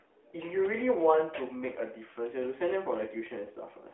if you really want to make a difference you have to send them for like tuition and stuff what